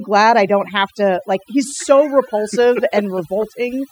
glad I don't have to like. He's so repulsive and revolting.